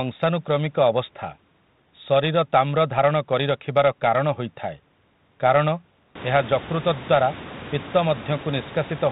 ବଂଶାନୁକ୍ରମିକ ଅବସ୍ଥା, ଶରୀର ତାମ୍ର ଧାରଣ କରିରଖିବାର କାରଣ ହୋଇଥାଏ, କାରଣ ଏହା ଯକୃତ ଦ୍ୱାରା ପିତ୍ତମଧ୍ୟକୁ ନିଷ୍କାସିତ